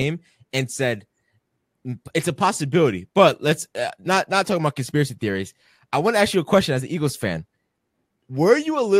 and said, it's a possibility, but let's uh, not not talking about conspiracy theories. I want to ask you a question as an Eagles fan. Were you a little